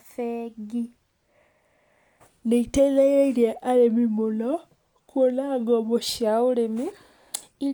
bengi, nĩiteithirĩirie arĩmi mũno ,kuona ngombo cia ũrĩmi,